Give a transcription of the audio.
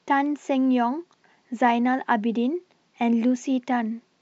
Tan Seng Yong Zainal Abidin and Lucy Tan